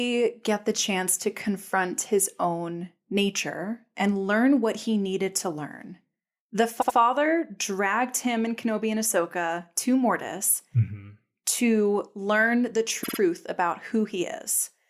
really get the chance to confront his own nature and learn what he needed to learn? The father dragged him and Kenobi and Ahsoka to Mortis mm-hmm. to learn the truth about who he is